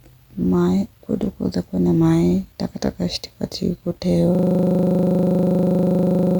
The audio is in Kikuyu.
maaĩ, kũndũ guothe kwĩna maaĩ, takataka citibatiĩ gũteo,